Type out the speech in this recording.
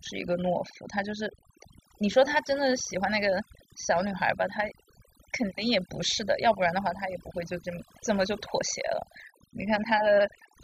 是一个懦夫，他就是，你说他真的喜欢那个小女孩吧，他肯定也不是的，要不然的话他也不会就这么这么就妥协了。你看他的